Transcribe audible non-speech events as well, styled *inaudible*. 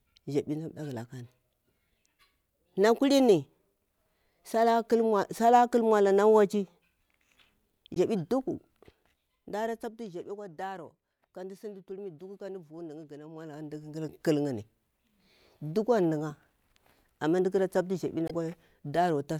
*noise* na kallini sala khal maula na wali mzaɓi duku kara sintu daro tun mda vu mzaɓi dukku tun mzaɓi duku an na'ya.